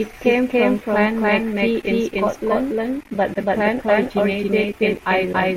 It came from Clan Macfie in Scotland, but the clan originated in